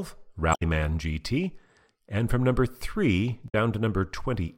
Rallyman GT, and from number 3 down to number 28,